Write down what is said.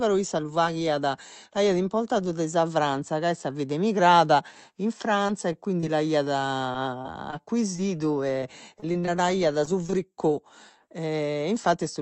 però issa lu faghiat, l'aiat importadu dae sa Franza ca issa fit emigrada in Franza e quindi l'aiat accuisidu e li naraiat su Fricò e infatti est